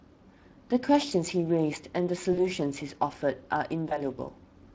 the questions he raised and the solutions he offered are invaluable